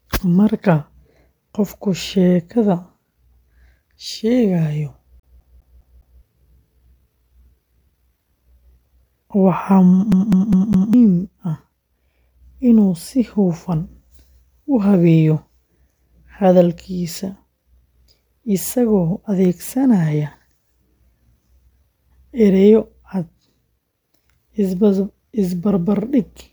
Marka qofku sheekada sheegayo, waxaa muhiim ah inuu si hufan u habeeyo hadalkiisa isagoo adeegsanaaya erayo cad, is barbar dhig,